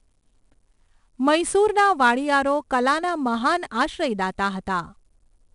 મૈસૂરના વાડીયારો કલાના મહાન આશ્રયદાતા હતા.